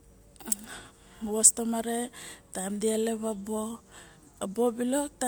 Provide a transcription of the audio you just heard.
vos tomare taem delep a bo, a bo balok